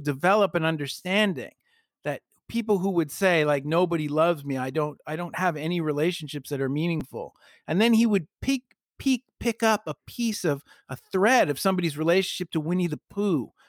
develop an understanding that people who would say like nobody loves me i don't i don't have any relationships that are meaningful and then he would pick pick pick up a piece of a thread of somebody's relationship to winnie the pooh